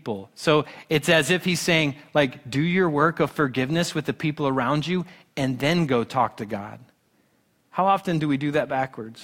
So it's as if he's saying, like, do your work of forgiveness with the people around you and then go talk to God. How often do we do that backwards?